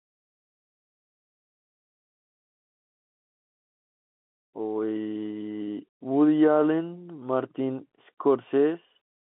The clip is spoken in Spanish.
Uy, Woody Allen, Martin Scorsese,